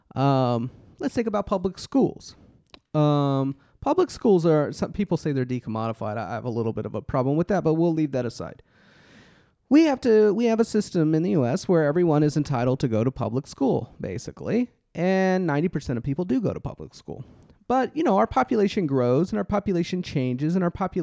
Um, let's think about public schools. Um, Public schools are, some people say they're decommodified. I have a little bit of a problem with that, but we'll leave that aside. We have to, we have a system in the US where everyone is entitled to go to public school, basically, and 90% of people do go to public school. But, you know, our population grows and our population changes and our